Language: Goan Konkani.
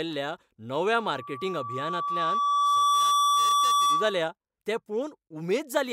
केल्ल्या नव्या मार्केटिंग अभियानांतल्यान सगळ्याक चर्चा सुरू जाल्या तें पळोवन उमेद जाली